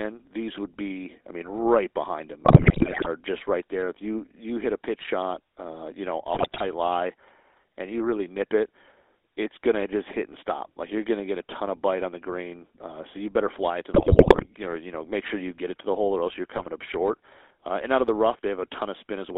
spin. These would be, I mean, right behind them. I mean, they are just right there. If you you hit a pitch shot, uh, you know, off a tight lie, and you really nip it, it's gonna just hit and stop. Like you're gonna get a ton of bite on the green. Uh, so you better fly it to the hole, or you know, you know, make sure you get it to the hole, or else you're coming up short. Uh, and out of the rough, they have a ton of spin as